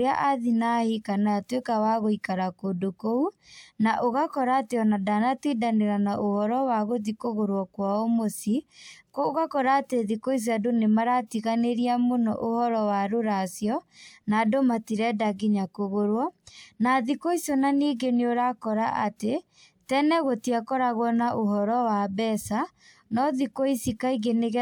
athiĩ na ahika na atuĩka wa gũikara kũndũ kũu, na ũgakora atĩ ona ndanatindanĩra na ũhoro wa gũthiĩ kũgũrwo kwao mũciĩ, ũgakora atĩ thikũ ici andũ nĩmaratiganĩria mũno ũhoro wa rũracio, na andũ matirenda nginya kũgũrwo, na thikũ ici ona ningĩ nĩũrakora atĩ, tene gũtiakoragwo na ũhoro wa mbeca, no thikũ cic kaingĩ nĩgetha